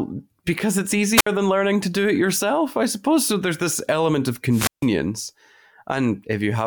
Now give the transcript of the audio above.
because it's easier than learning to do it yourself, I suppose. So there's this element of convenience. And if you have